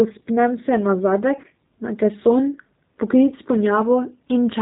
Povzpnem se na zadek, na keson, pokrit s ponjavo, in